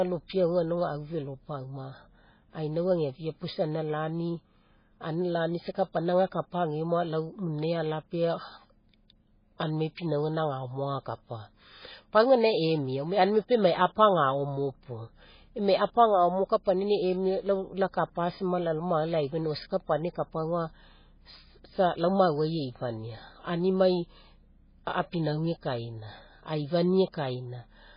lopia auga gaina au velo pauma. Au velo pauma, ainau ageafia puo isa anina lani, anina lani isa kapaina gakapa ageoma lau muninai alapea aunimai pinauga gaina agaomo agakapa. Pau ganinagai emia gome aunimai pau emai apa agaomo puo. Emai apa agaomo, lau kapaina inae emia lakapa sama lalao magai laifania oh isa kapaina ekapa auga lau mauai eifania, aunimai apinauga ekaina, aifania ekaina